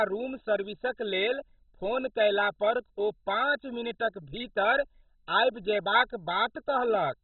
Room सर्विसक लेल phone कयला पर ओ पाँच मिनटक भीतर आबि जयबाक बात कहलक।